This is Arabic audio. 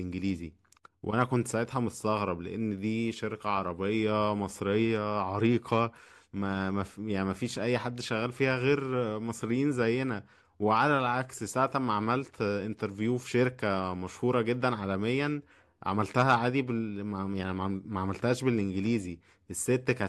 بالانجليزي وانا كنت ساعتها مستغرب لان دي شركة عربية مصرية عريقة ما ما ف- يعني ما فيش اي حد شغال فيها غير آه، مصريين زينا وعلى العكس ساعة ما عملت آه، انترفيو في شركة مشهورة جدا عالميا عملتها عادي بال... ما- يعني ما ما عملتهاش بالانجليزي الست كانت